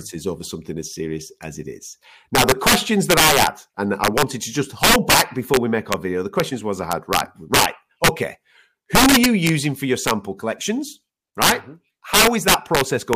falsities over something as serious as it is. Now, the questions that I had, and I wanted to just hold back before we make our video, the questions was I had, right, right, okay. Who are you using for your sample collections? Right? Mm-hmm. How is that process going